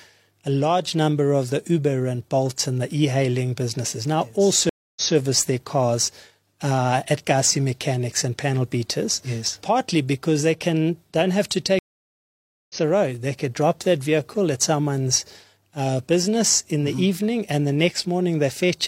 a large number of the Uber and Bolt and the e-hailing businesses now yes. all service their cars – uh, at Kasi mechanics and panel beaters. Yes. Partly because they can don't have to take the road. They could drop that vehicle at someone's uh, business in the mm-hmm. evening, and the next morning they fetch